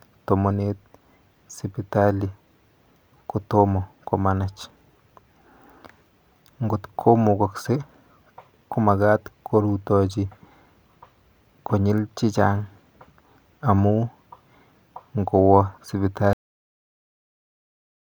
tomonet sipitali kotomo komanach. Nkot komukokse komakat korutochi konyil chichang amu ngowo sipitali